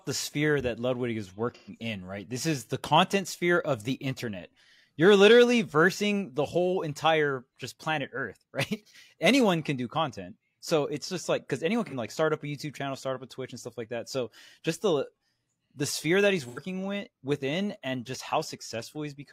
the sphere that Ludwig is working in, right? This is the content sphere of the internet. You're literally versing the whole entire just planet Earth, right? Anyone can do content. So it's just like because anyone can like start up a YouTube channel, start up a Twitch and stuff like that. So just the the sphere that he's working with within and just how successful he's become